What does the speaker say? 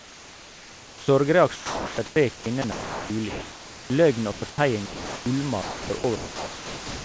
Sorgreaksjonane til dei tre kvinnene er ulik, løgn og forteiingar ulmar under overflata som